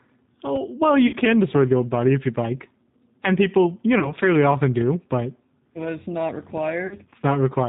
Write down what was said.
Oh, well, you can destroy the old body if you'd like. And people, you fairly often do, but. But it's not required? It's not required.